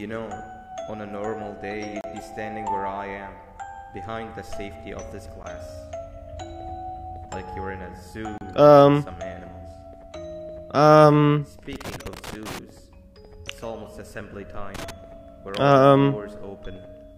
know, on a normal day you'd be standing where I am, behind the safety of this glass. Like you're in a zoo um, some animals. Um Speaking of zoos, it's almost assembly time. Where all um, the doors open.